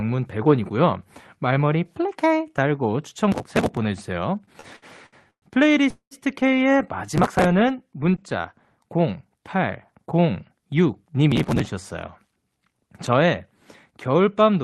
장문 100원이고요. 말머리 플레이케이 달고 추천곡 3곡 보내 주세요. 플레이리스트 K의 마지막 사연은 문자 0806 님이 보내 주셨어요. 저의 겨울밤